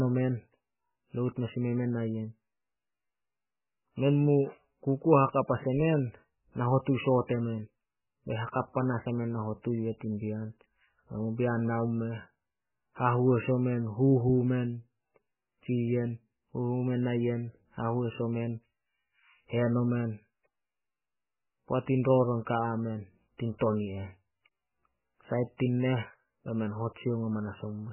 omen, load mes ime men nayen. Men mu kukuo hakap as enen, nahotu sot emen. Bei hakap panas yamen nahotu tin bean. Nao meh, hahois omen huhu men nayen, hahois omen, hen omen. Poat in roron ka amen tin ton i eh. Sait tin neh, be men hot sioung amanas omu